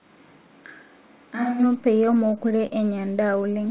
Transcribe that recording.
Aanyo payie mokure enyaa ndaa oleng